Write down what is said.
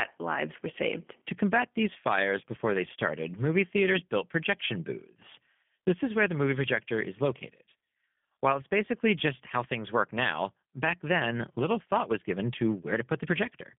lives were saved. To combat these fires before they started, movie theaters built projection booths. This is where the movie projector is located. While it's basically just how things work now, back then, little thought was given to where to put the projector.